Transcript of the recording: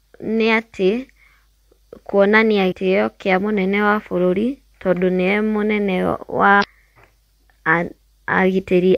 nĩ atĩ kuonania gĩtĩo kĩa mũnene wa bũrũri, tondũ nĩwe mũnene wa agitĩri